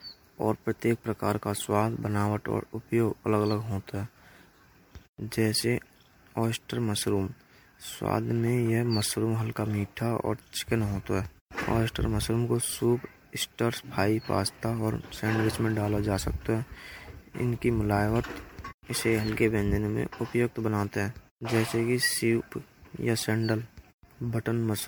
और प्रत्येक प्रकार का स्वाद बनावट और उपयोग अलग-अलग होता है। जैसा ओएस्टर मशरूम। स्वाद में यह मशरूम हल्का मीठो और चिकना होता है। ओएस्टर मशरूम का सूप, स्टार्च, फ्राइ, पास्ता या सैंडविच में डालो जा सकता है। इनकी मिलावट की व्यंजन में उपयोगी बनाते हैं। जैसे की सेब या सैंडल बटन